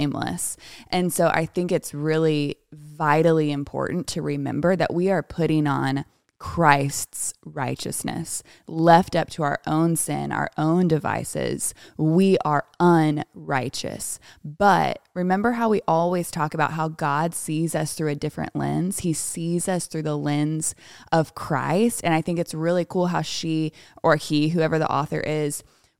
blameless. And so I think it's really vitally important to remember that we are putting on Christ's righteousness. Left up to our own sin, our own devices, we are unrighteous. But remember how we always talk about how God sees us through a different lens? He sees us through the lens of Christ. And I think it's really cool how she or he, whoever the author is,